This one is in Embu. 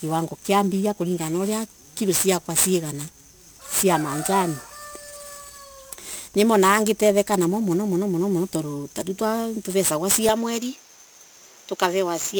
kiwango kia mbia, kulingana na uria kilo ciakwa ciegana cia majani, nimonaga ngitetheka namo muno muno tondo tariu ni tu vesagwa cia mweli tukavewa